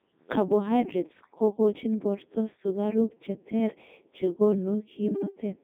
Carbohydrates kokochin borto sukaruk cheter chekonu kimnotet